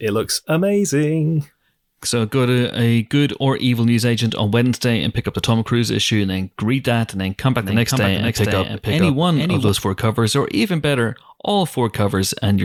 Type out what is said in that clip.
it looks amazing. So go to a good or evil news agent on Wednesday and pick up the Tom Cruise issue and then greet that and then come back the next day and pick up any one of those four covers or even better, all four covers and your